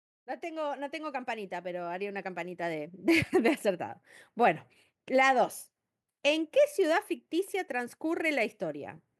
No tengo, no tengo campanita, pero haría una campanita de, de, de acertado. Bueno, la dos. ¿En qué ciudad ficticia transcurre la historia?